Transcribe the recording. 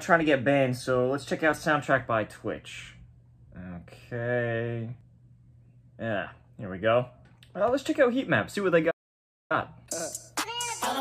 trying to get banned, so let's check out soundtrack by Twitch. Okay. Yeah, here we go. Well, let's check out heat map, see what they got. Uh, I